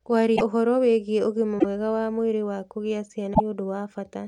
Kwaria ũhoro wĩgiĩ ũgima mwega wa mwĩrĩ wa kugĩa ciana nĩ ũndũ wa bata.